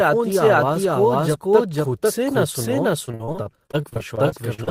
headphone से आती आवाज़ को जब तक खुद से न सुनो तब तक विश्वास करना